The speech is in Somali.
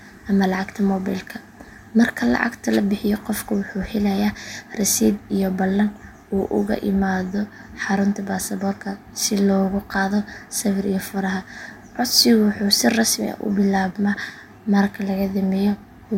ama lacagta mobilka. Marka lacagta la bixiyo qofka wuxuu helayaa rasiidh iyo ballan uu uga imaado xarunta baasaaborka si loogu qaado sawir iyo faraha. Codsigu wuxuu si rasmi ah u bilaabmaa marka laga dhameeyo